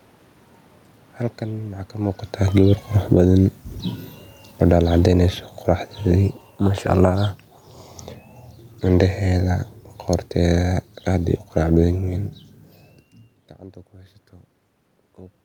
halkan waxaa kamuuqata gabar dholal cadeyneyso quraxsan masha Allah ah indhaheda qorteeda aad ayay uqurax badan yihin gacanta kuhaysato kob